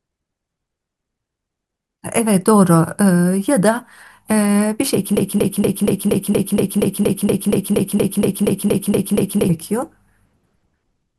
Evet doğru Ee, ya da e, bir şekilde gerekiyor.